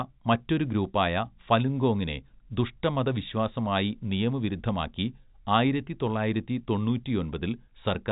മറ്റൊരു ഗ്രൂപ്പായ ഫലുങ്കോങ്ങിനെ ദുഷ്ട മതവിശ്വാസം ആയി നിയമവിരുദ്ധമാക്കി, ആയിരത്തി തൊള്ളായിരത്തി തൊണ്ണൂറ്റിയൊമ്പതില്‍ സര്‍ക്കാര്‍